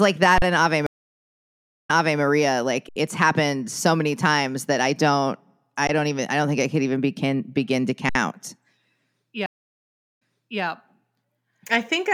like that in Ave Maria. Like it's happened so many times that I don't I don't even I don't think I could even begin begin to count. Yeah. I think